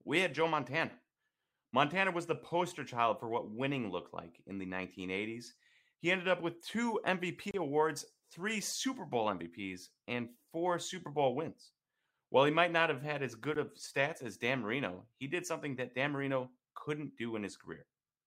we had Joe Montana. Montana was the poster child for what winning looked like in the 1980s. He ended up with two MVP awards, three Super Bowl MVPs, and four Super Bowl wins. While he might not have had as good of stats as Dan Marino, he did something that Dan Marino couldn't do in his career